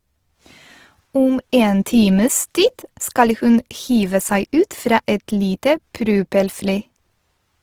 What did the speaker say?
Om en times tid skal hun hive seg ut fra et lite propellfly.